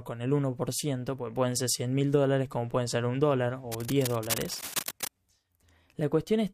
con el 1%, pues pueden ser 100 mil dólares, como pueden ser un dólar o 10 dólares. La cuestión